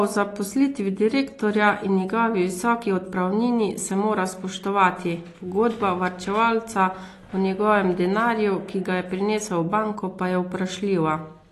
o zaposlitvi direktorja in njegovi visoki odpravnini se mora spoštovati, pogodba varčevalca o njegovem denarju, ki ga je prinesel v banko, pa je vprašljiva.